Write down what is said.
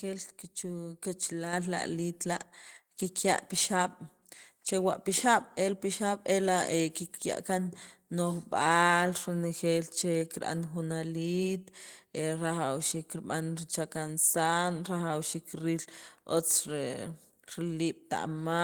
kichu' qachalaal li aliit la' kikya' pixaab', ¿Chewa' pixaab'?, el pixaal ela' kikya' kaan no'jb'aal renejeel che kira'n jun aliit rajawxiik kirb'an richakansa'n otz kiril riliib' ta'mam